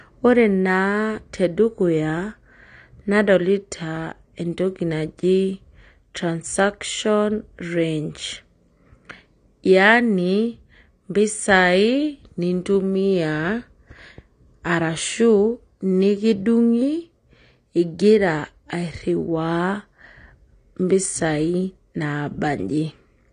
Ore naa tedukuya nadolita entoki naji transaction range. Yaani mpisai niriwaa ashu nikidungokini ingira airiwaa mpisai naabanji.